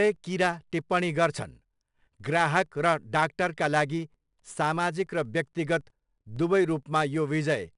किरा टिप्पणी गर्छन्, 'ग्राहक र डाक्टरका लागि सामाजिक र व्यक्तिगत दुवै रूपमा यो विजय